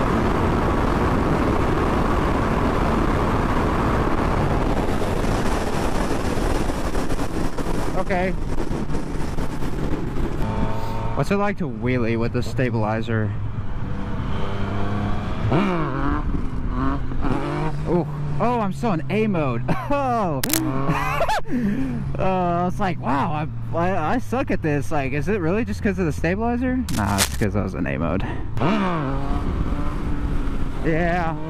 Okay. What's it like to wheelie with the stabilizer? oh, oh, I'm still in A mode. Oh, uh, I was like, wow, I, I, I suck at this. Like, is it really just because of the stabilizer? Nah, it's because I was in A mode. yeah.